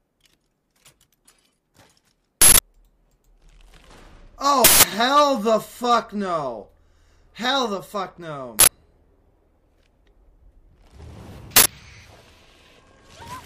Oh, hell the fuck no. Hell the fuck no.